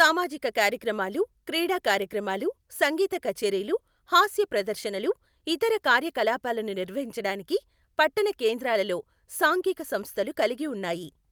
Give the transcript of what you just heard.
సామాజిక కార్యక్రమాలు, క్రీడా కార్యక్రమాలు, సంగీత కచేరీలు, హాస్య ప్రదర్శనలు, ఇతర కార్యకలాపాలను నిర్వహించడానికి పట్టణ కేంద్రాలలో సాంఘిక సంస్థలు కలిగి ఉన్నాయి.